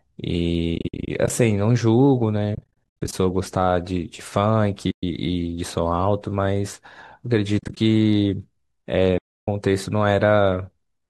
E assim, não julgo, né? A pessoa gostar de, de funk e, e de som alto, mas acredito que é, contexto não era,